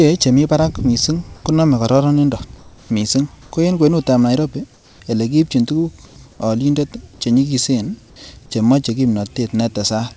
che mi barak missing konome kororonindo, missing ko en kwenutab Nairobi, ele kiibchin tuguk olindet che nyigisen, chemoche kimnotet netesat.